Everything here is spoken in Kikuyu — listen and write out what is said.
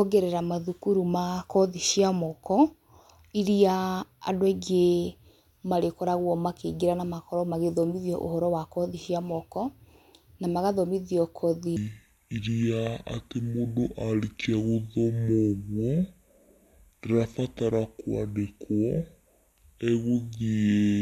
kuongerera mathukuru ma kothi cia moko, iria andũ aingĩ marĩkoragwo makĩingĩra na makorwo magĩthomithia ũhoro wa kothi cia moko, na magathomithio kothi iria atĩ mũndũ arĩkĩa gũthoma ũguo, ndarabatara kwandĩkwo, egũthiĩ